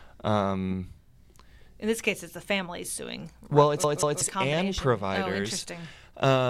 Um, in this case, it's the families suing. Well, it's it and oh, providers. Oh, interesting. Um,